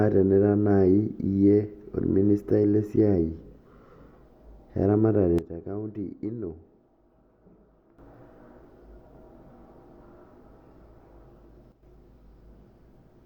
tenira nai iyie orministai le esiai eramatare te kaunti ino